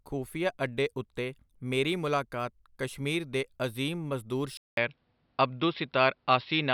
ਖੁਫੀਆ ਅੱਡੇ ਉਤੇ ਮੇਰੀ ਮੁਲਾਕਾਤ ਕਸ਼ਮੀਰ ਦੇ ਅਜ਼ੀਮ ਮਜ਼ਦੂਰ ਸ਼ਾਇਰ, ਅਬਦੁੱਸਿਤਾਰ ਆਸੀ